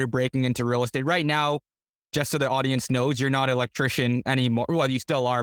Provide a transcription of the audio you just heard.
breaking into real estate. Right now, just so the audience knows, you're not an electrician anymore. Well, you still are,